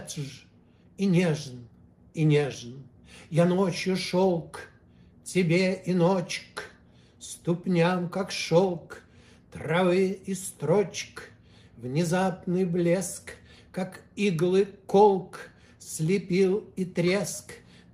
и нежен, и нежен. Я ночью шел к тебе и ночь к Ступням, как шелк, травы и строчек, Внезапный блеск, как иглы колк, Слепил и треск,